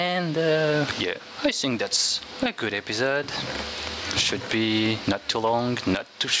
And uh, yeah, I think that's a good episode should be not too long, not too